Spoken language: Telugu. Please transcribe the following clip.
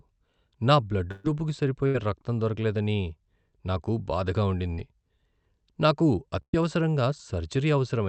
నా బ్లడ్ గ్రూపుకు సరిపోయే రక్తం దొరకలేదని నాకు బాధగా ఉండింది. నాకు అత్యవసరంగా సర్జరీ అవసరమైంది.